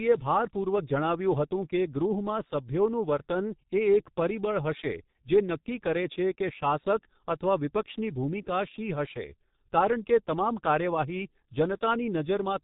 ભારપૂર્વક જણાવ્યું હતું કે ગૃહમાં સભ્યોનું વર્તન એ એક પરિબળ હશે જે નક્કી કરે છે કે શાસક અથવા વિપક્ષની ભૂમિકા શી હશે કારણ કે તમામ કાર્યવાહી જનતાની નજરમાં